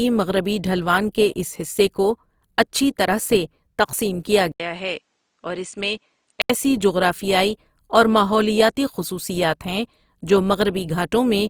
مغربی ڈھلوان کے اس حصے کو اچھی طرح سے تقسیم کیا گیا ہے اور اس میں ایسی جغرافیائی اور ماحولیاتی خصوصیات ہیں جو مغربی گھاٹوں میں